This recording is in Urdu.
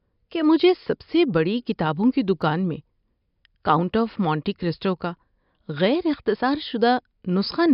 کہ مجھے سب سے بڑی کتابوں کی دکان میں "کاؤنٹ آف مونٹی کرسٹو" کا غیر اختصار شدہ نسخہ